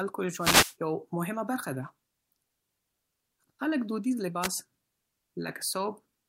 خلکو ژوند یوه مهمه برخه ده. خلک دودیز لباس، لکه ثوب